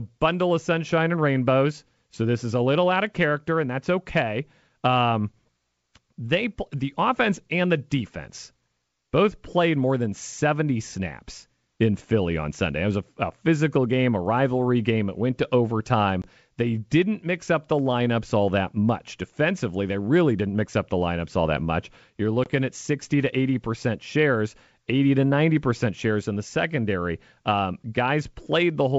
bundle of sunshine and rainbows. So this is a little out of character, and that's okay. Um, they the offense and the defense both played more than 70 snaps in Philly on Sunday. It was a, a physical game, a rivalry game. It went to overtime. They didn't mix up the lineups all that much. Defensively, they really didn't mix up the lineups all that much. You're looking at 60 to 80% shares. 80 to 90% shares in the secondary. Um, guys played the whole